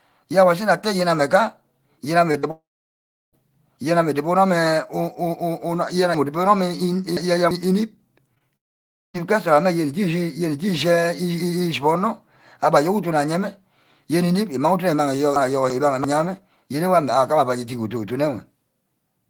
yene awor ashini nte ame nga. yene ame udip yene ame udip unorm eh ineb ineb ke nsort amee uje ushehe ishibe onor agba duck udun ayeme yene îneb umah udori umang yoro uye-mme ame yene awor mma aje udun udun enwe.